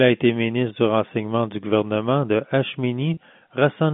a été ministre du renseignement du gouvernement de Hachemi Rafsandjani.